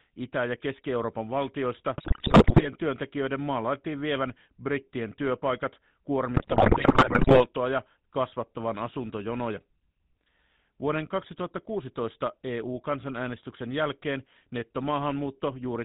Itä- ja Keski-Euroopan valtioista saapuvien työntekijöiden maalailtiin vievän brittien työpaikat, kuormittavan terveydenhuoltoa ja kasvattavan asuntojonoja. Vuoden 2016 EU-kansanäänestyksen jälkeen nettomaahanmuutto juuri